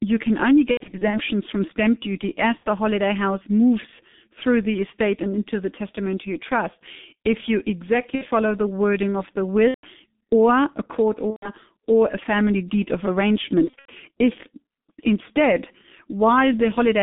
you can only get exemptions from stamp duty as the holiday house moves through the estate and into the testamentary trust if you exactly follow the wording of the will or a court order or a family deed of arrangement. If instead, while the holiday